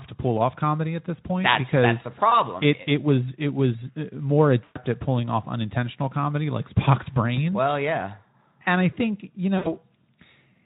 to pull off comedy at this point. That's, because that's the problem. It, it was it was uh, more adept at pulling off unintentional comedy, like Spock's brain. Well, yeah. And I think you know,